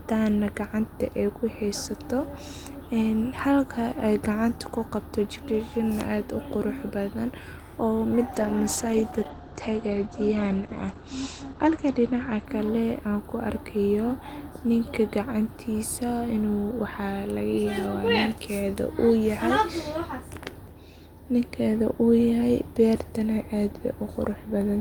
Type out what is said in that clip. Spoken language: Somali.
cadana gacanta kuheysato. Halka ay gacanta ku qabto jijin aad u qurux badan ee midaa masayga hagajiyan ah. Halka dinaca kale an ku arkayo ninka gacantisa aa laga yabo ninkeda u yahay beertana aad bey u qurux badan